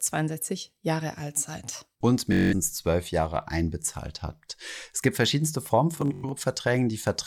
62 Jahre alt seid und mindestens zwölf Jahre einbezahlt habt. Es gibt verschiedenste Formen von Rürup-Verträgen. Die